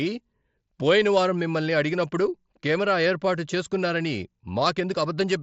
పోయిన వారం మిమ్మల్ని అడిగినప్పుడు కెమెరా ఏర్పాటు చేస్కున్నారని మాకెందుకు అబద్ధం